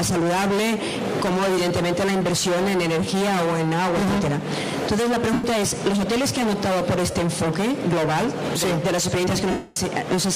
saludable, como evidentemente la inversión en energía o en agua, etcétera. Entonces la pregunta es, los hoteles que han optado por este enfoque global de, las experiencias que nos, has